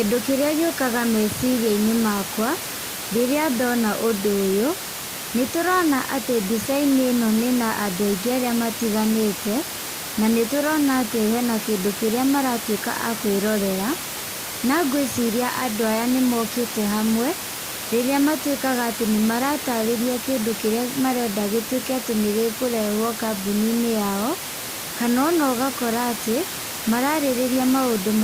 Kĩndũ kĩrĩa gĩũkaga meciria-inĩ makwa, rĩrĩa ndona ũndũ ũyũ, nĩ tũrona atĩ mbica-inĩ ĩno ĩna andũ aingĩ arĩa matiganĩte, na nĩ tũrona atĩ hena kĩndũ kĩrĩa maratuĩka a kwĩrorera, na ngwĩciria andũ aya nĩ mokĩte hamwe, rĩrĩa matuĩkaga atĩ nĩ maratarĩrio kĩndũ kĩrĩa marenda gĩtuĩke atĩ nĩ gĩkũrehwo kambuni-inĩ yao, kana ona ũgakora atĩ, mararĩrĩria maũndũ